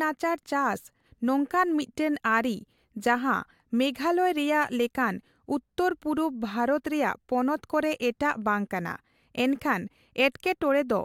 ᱪᱟᱥ ᱱᱚᱝᱠᱟᱱ ᱢᱤᱫᱴᱟᱝ ᱟᱹᱨᱤ ᱡᱟᱦᱟᱸ ᱢᱮᱜᱷᱟᱞᱚᱭ ᱨᱮᱭᱟᱜ ᱞᱮᱠᱟᱱ ᱩᱛᱛᱚᱨᱼᱯᱩᱨᱩᱵ ᱵᱷᱟᱨᱚᱛ ᱨᱮᱭᱟᱜ ᱯᱚᱱᱚᱛ ᱠᱚᱨᱮ ᱮᱴᱟᱜ ᱵᱟᱝᱠᱟᱱᱟ, ᱮᱱᱠᱷᱟᱱ ᱮᱴᱠᱮᱴᱚᱬᱮ ᱫᱚ